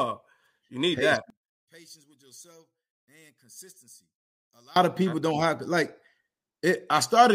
mob. You need patience, that. Patience with yourself and consistency. A lot of people don't have like it. I started